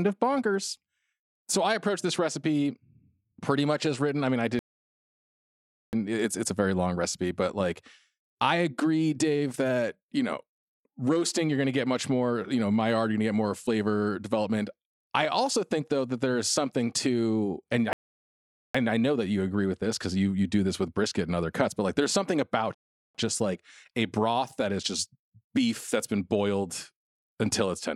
of bonkers. So I approached this recipe pretty much as written. I mean, I didn't it's it's a very long recipe, but like I agree, Dave, that, you know, roasting you're going to get much more, you know, Maillard you're going to get more flavor development. I also think though that there is something to, and, and I know that you agree with this because you you do this with brisket and other cuts, but like there's something about just like a broth that is just beef that's been boiled until it's